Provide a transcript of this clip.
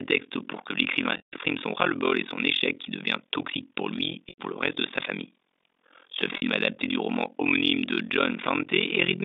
prétexte pour que l'écrivain exprime son ras-le-bol et son échec qui devient toxique pour lui pour le reste de sa famille. Ce film adapté du roman homonyme de John Fante est rythmé